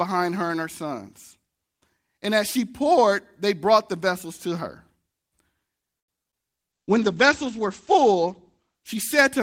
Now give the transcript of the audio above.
behind her and her sons. And as she poured, they brought the vessels to her. When the vessels were full, she said to